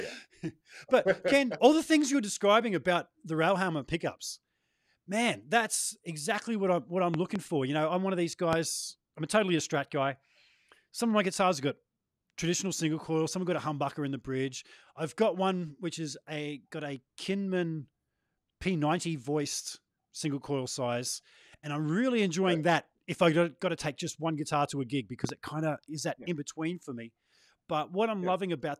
yeah. but Ken, all the things you are describing about the Railhammer pickups, man, that's exactly what I'm what I'm looking for. You know, I'm one of these guys, I'm a totally a strat guy. Some of my guitars have got traditional single coil, some have got a humbucker in the bridge. I've got one which is a got a Kinman P90 voiced single coil size, and I'm really enjoying right. that. If I got, got to take just one guitar to a gig because it kind of is that yeah. in between for me. But what I'm yep. loving about